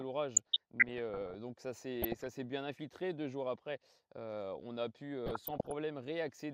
l'orage, mais donc ça s'est bien infiltré. Deux jours après, on a pu sans problème réaccéder